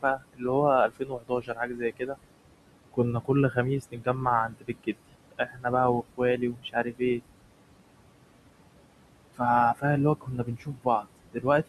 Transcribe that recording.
بقى اللي هو 2011 حاجة زي كده كنا كل خميس نتجمع عند بيت جدي احنا بقى واخوالي ومش عارف ايه فا- فاهم اللي هو كنا بنشوف بعض دلوقتي